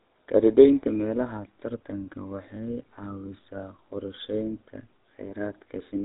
Khariidaynta meelaha taranta waxay caawisaa qorsheynta kheyraadka shinnida.